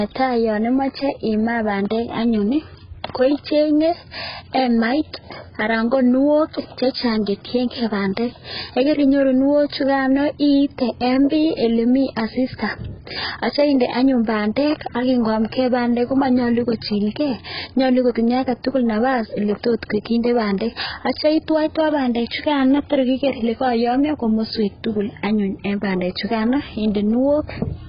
netai yaimache imaa pandek anyun .koichenge hemait anan guniok chechat che tiengee pandek. kokainyoru kuniok chugain iitee eng olemii asista atiam anyun inde pandek. ako manyalu kochilgei nyalu kotinye tugul napas oletotkinde pandek. atia itwai twai pandek chukai ipiger ile kakoyamya komaswek tugul, inde kuniok.